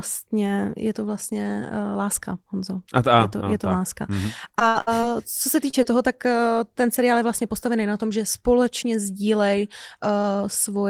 vlastně, je to vlastně uh, láska, Honzo. A ta, je to, a je to láska. Mm-hmm. A uh, co se týče toho, tak uh, ten seriál je vlastně postavený na tom, že společně sdílej uh,